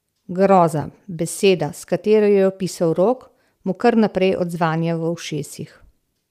Groza, beseda, s katero jo je opisal Rok, mu kar naprej odzvanja v ušesih.